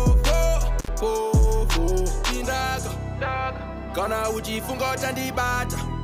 kana uchifunga uchandibata